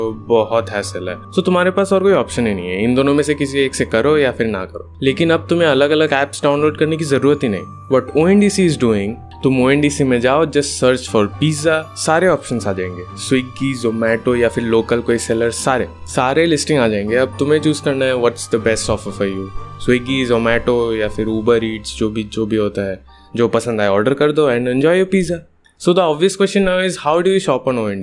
बहुत हैसल है तो so, तुम्हारे पास और कोई ऑप्शन ही नहीं है इन दोनों में से किसी एक से करो या फिर ना करो लेकिन अब तुम्हें अलग अलग ऐप्स डाउनलोड करने की जरूरत ही नहीं what O N D C is doing तुम ओ में जाओ जस्ट सर्च फॉर पिज्ज़ा सारे ऑप्शन आ जाएंगे स्विगी जोमेटो या फिर लोकल कोई सेलर सारे सारे लिस्टिंग आ जाएंगे अब तुम्हें चूज करना है what's the best offer for you Swiggy Zomato या फिर ऊबर ईट्स जो भी जो भी होता है जो पसंद आए ऑर्डर कर दो and enjoy your pizza So the obvious question now is how do you shop on ONDC?